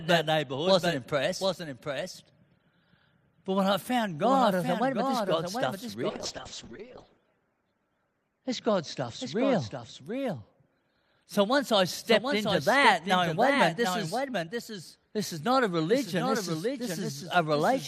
in our neighborhood, but wasn't impressed. But when I found God, I thought, wait a minute, this God stuff's real. This God stuff's real. So once I stepped into that, knowing, wait a minute, this is this is not a religion, this is this is a relationship